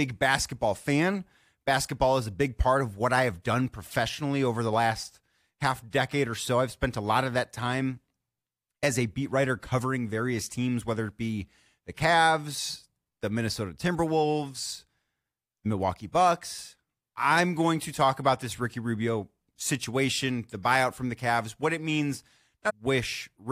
big basketball fan. Basketball is a big part of what I have done professionally over the last – half decade or so, I've spent a lot of that time as a beat writer covering various teams, whether it be the Cavs, the Minnesota Timberwolves, Milwaukee Bucks. I'm going to talk about this Ricky Rubio situation, the buyout from the Cavs, what it means not wish